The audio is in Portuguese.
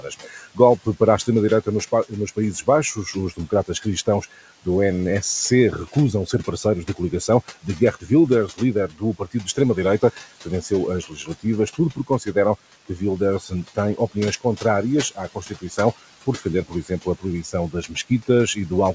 horas. Golpe para a extrema-direita nos, pa nos Países Baixos. Os democratas cristãos do NSC recusam ser parceiros da coligação de Gert Wilders, líder do partido de extrema-direita, que venceu as legislativas, tudo porque consideram que Wilders tem opiniões contrárias à Constituição por defender, por exemplo, a proibição das mesquitas e do Alcorão